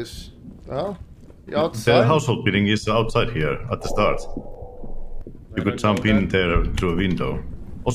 guys? Well, outside. The household building is outside here at the start. You I could jump in there through a window. Also,